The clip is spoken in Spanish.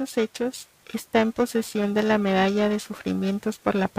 hechos, está en posesión de la Medalla de Sufrimientos por la